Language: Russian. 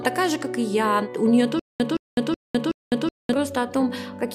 такая же, как и я, у нее тоже просто о том, какие